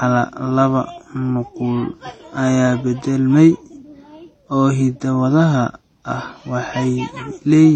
dhaxla laba nuqul oo beddelmay oo hidda-wadaha ah waxay